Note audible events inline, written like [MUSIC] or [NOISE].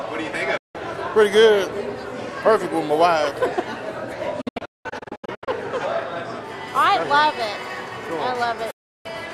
What do you think of Pretty good. Perfect with my wife. [LAUGHS] yeah. [LAUGHS] I love it. Cool. I love it